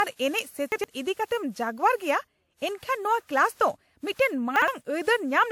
ᱟᱨ ᱮᱱᱮᱪ ᱥᱮᱪᱮᱫ ᱤᱫᱤ ᱠᱟᱛᱮᱢ ᱡᱟᱜᱣᱟᱨ ᱜᱮᱭᱟ, ᱮᱱᱠᱷᱟᱱ ᱱᱚᱶᱟ ᱠᱞᱟᱥ ᱫᱚ ᱢᱤᱫᱴᱟᱝ ᱢᱟᱲᱟᱝ ᱟᱹᱭᱫᱟᱹᱨ ᱧᱟᱢ